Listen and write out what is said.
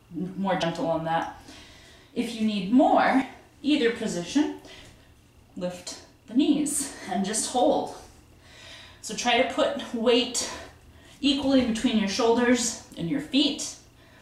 more gentle on that. If you need more, either position, lift the knees and just hold. So try to put weight equally between your shoulders and your feet.